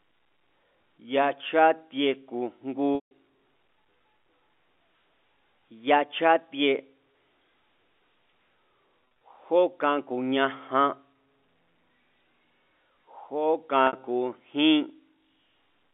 yachátie ku̱ jngu, yachátie, jókan ku̱ ñajan, jókan, ku̱ jin,